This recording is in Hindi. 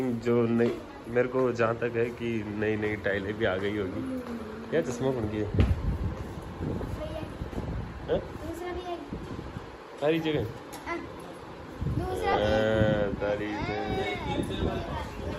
थिंक जो नई मेरे को जहाँ तक है कि नई नई टाइलें भी आ गई होगी क्या चश्मा बन गया सारी जगह हाँ। हाँ, सारी हाँ,